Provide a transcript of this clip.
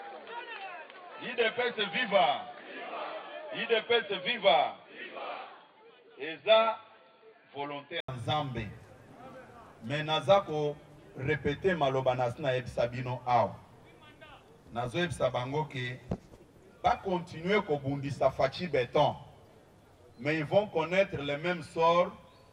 idps viva idps viva ça, volonté en Zambé. Mais n'azako Sabino maloba nasi nayebisa Sabango qui, Va continuer continuer Boundi, sa faci béton. mais ils vont connaître le même sort